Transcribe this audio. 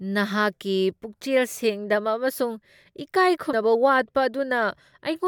ꯅꯍꯥꯛꯀꯤ ꯄꯨꯛꯆꯦꯜ ꯁꯦꯡꯗꯕ ꯑꯃꯁꯨꯡ ꯏꯀꯥꯏꯈꯨꯝꯅꯕ ꯋꯥꯠꯄ ꯑꯗꯨꯅ ꯑꯩꯉꯣꯟꯗ